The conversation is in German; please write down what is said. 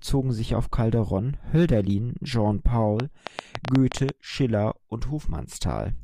bezogen sich auf Calderon, Hölderlin, Jean Paul, Goethe, Schiller und Hofmannsthal.